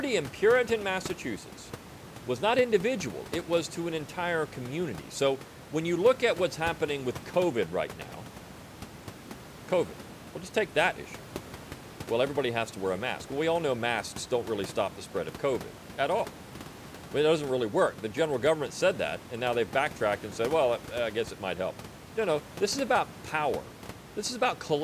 in Puritan Massachusetts was not individual, it was to an entire community. So when you look at what's happening with COVID right now, COVID, we'll just take that issue. Well, everybody has to wear a mask. Well, we all know masks don't really stop the spread of COVID at all. it doesn't really work. The general government said that, and now they've backtracked and said, well, I guess it might help. No, no, this is about power. This is about